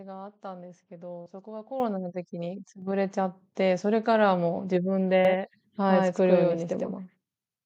があったんですけど、そこがコロナの時に潰れちゃって、それからはもう自分で、はい、作るようにしてます。